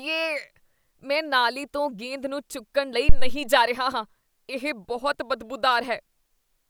yay, ਮੈਂ ਨਾਲੀ ਤੋਂ ਗੇਂਦ ਨੂੰ ਚੁੱਕਣ ਲਈ ਨਹੀਂ ਜਾ ਰਿਹਾ ਹਾਂ ਇਹ ਬਹੁਤ ਬਦਬੂਦਾਰ ਹੈ